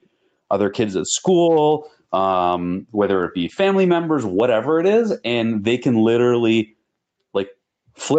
other kids at school, um, whether it be family members, whatever it is, and they can literally like flip